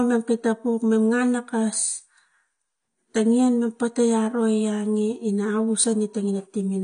mem katapuk mam ngan akas, te ian nuk patai aro iange ina ausang itangi na tinge